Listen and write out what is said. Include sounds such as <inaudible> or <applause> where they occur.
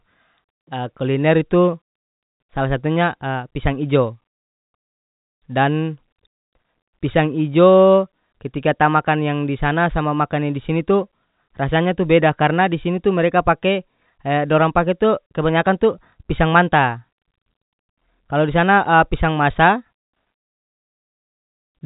<hesitation> kuliner itu salah satunya <hesitation> pisang ijo dan pisang ijo ketika ta makan yang di sana sama makannya di sini tu rasanya tu beda karena di sini tu mereka pake <hesitation> dorang pake tu kebanyakan tu pisang manta kalo di sana <hesitation> pisang masa